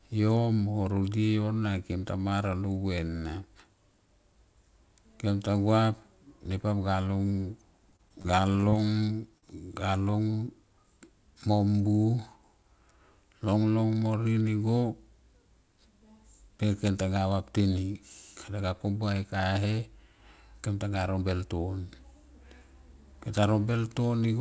yo mo ro dieyo na kem ta mar alo vue na kem ta gua nepap ga long ga long, ga long mo mbuo long long mope. Kem targa vap teni kem ta ga kombua e kahe kem taga robel ton kem ta ta robel igo